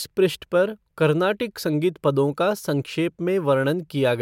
पृष्ठ पर कर्नाटिक संगीत पदों का संक्षेप में वर्णन किया